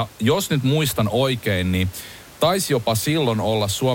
jos nyt muistan oikein, niin taisi jopa silloin olla Suomen